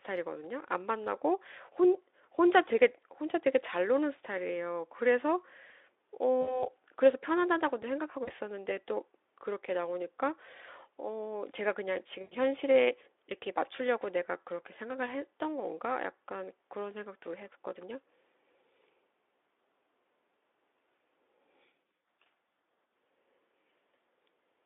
스타일이거든요. 안 만나고 혼 혼자 되게 혼자 되게 잘 노는 스타일이에요. 그래서 어 그래서 편안하다고도 생각하고 있었는데 또 그렇게 나오니까 어, 제가 그냥 지금 현실에 이렇게 맞추려고 내가 그렇게 생각을 했던 건가? 약간 그런 생각도 했거든요.